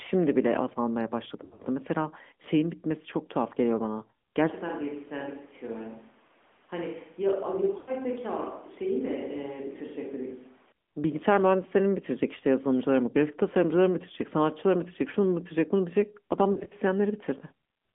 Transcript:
Şimdi bile azalmaya başladı bu arada. Mesela şeyin bitmesi çok tuhaf geliyor bana. Gerçekten diyetisyenlik bitiyor ya. Hani ya, yapay zeka şeyi mi e, bitirecek dedik. Bilgisayar mühendislerini mi bitirecek işte yazılımcıları mı, grafik tasarımcıları mı bitirecek, sanatçıları mı bitirecek, şunu mu bitirecek, bunu mu bitirecek. Adam diyetisyenleri bitirdi.